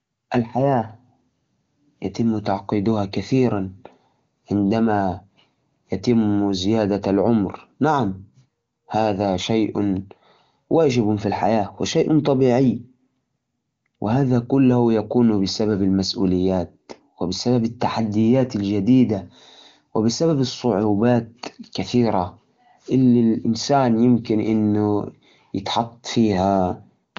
أكيد، بعض الناس يحسون إن الحياة تصير مُعقّدة أكثر مع تقدم العمر. مع زيادة المسؤوليات مثل العمر والأسرة، وتزيد الضغوط والتحديات. كمان، تجارب الحياة، سواء كانت جيدة أو سيئة، تخلي الشخص يتعامل مع مشاعر وأفكار أعمق. لكن في نفس الوقت، مع التعلم والخبرا، يمكن يكتسب الشخص مهارات تساعده يتعامل مع التعقيدات